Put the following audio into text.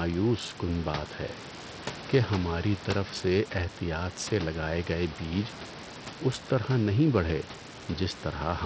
مایوس کن بات ہے کہ ہماری طرف سے احتیاط سے لگائے گئے بیج اس طرح نہیں بڑھے جس طرح